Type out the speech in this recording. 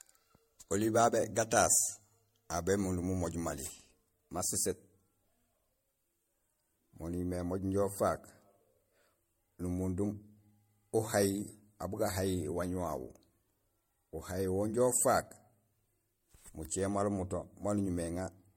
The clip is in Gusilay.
Oli babé gataas waŋi, aw bémundum umooj maal ukaan ma séséét mo nuñumé émooj injo ufaak numundum uhay, aw bugahay waañ wawu; uhay wo injo ufaak mucé maal muto maan uñumé éŋa